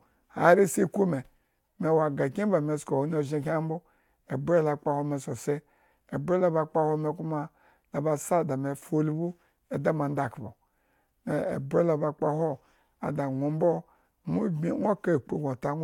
hari sa iku me, me wo aga kyen ba me esko ozhen nki ba ame sko wuni ozhen ebye he lo akpohwo me sosai ebye lo la ba kpohwo me kuma la ba sa da me fulbi eda moandakhpo eh ebye lakpo hwo lo la kpahwo ada nwo mbo, nwo ba bmi la